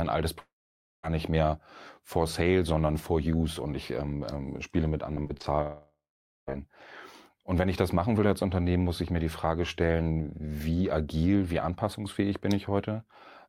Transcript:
mein altes gar nicht mehr for sale, sondern for use und ich ähm, ähm, spiele mit anderen Bezahl- Und wenn ich das machen will als Unternehmen, muss ich mir die Frage stellen, wie agil, wie anpassungsfähig bin ich heute?